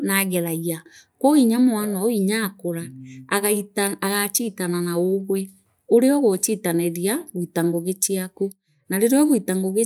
naageragia Mukomboroo nonth gakombora naaku aathugee tigakwoga nontu utitwa wii nkombo ya guture kuria nyomba kaaba riria wiinaku nyeethira ugaaka ee mabati ligaaka lakini likamba kauma plotine chaitha likeethira wiinaku aku ii ungwite aaku nkuruki ee litura liringangairwa miara ii nyumba chiaitha lilini lintu buria mpumbaa ikuugaa linimpendaa kwithirwa ndira aakwa ntikeethirwe ngaatiraa au aana baakwa bakirikia baantiguo miatene. Kwou ni nya mwanou nyaakuraa agaita agachitara na agwa uria ugu chutaniria gwita ngagi chiauu na ririgwita ngugi